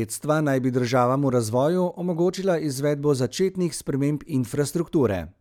sredstva naj bi državam v razvoju omogočila izvedbo začetnih sprememb infrastrukture.